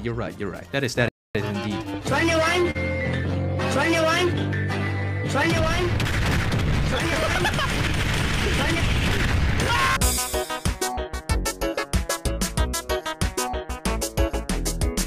You're right. You're right. That is that is indeed. 21. 21. 21.